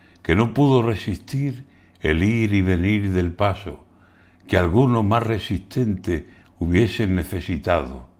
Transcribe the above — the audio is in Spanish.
que no pudo resistir el ir y venir del paso, que algunos más resistentes hubiesen necesitado.